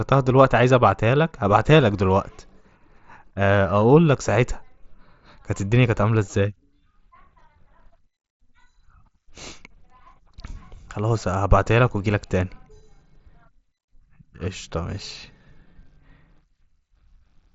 دلوقتي عايز ابعتها لك هبعتها لك دلوقتي آه، اقول لك ساعتها كانت الدنيا كانت عاملة ازاي خلاص هبعتها لك واجي لك تاني قشطة ماشي